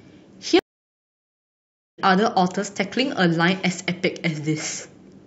here other authors tackling a line as epic as this